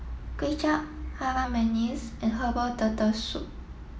Kway Chap Harum Manis and Herbal Turtle Soup